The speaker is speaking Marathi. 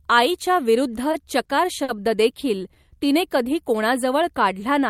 आईच्याविरुद्ध चकार शब्ददेखील तिने कधी कोणाजवळ काढला